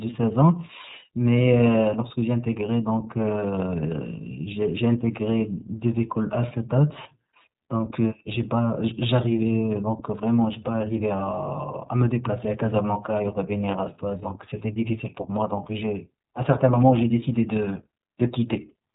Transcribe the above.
de 16 ans. Mais euh, lorsque j'ai intégré donc euh, j'ai j'ai intégré des écoles à Setat donc, euh, j'ai pas, j'arrivais, euh, donc euh, vraiment, j'ai pas arrivé à, à me déplacer à Casablanca et revenir à Stade. Donc, c'était difficile pour moi. Donc, j'ai, à certains moments j'ai décidé de, de quitter.